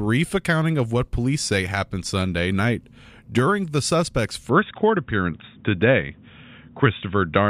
brief accounting of what police say happened Sunday night during the suspect's first court appearance today. Christopher Darnell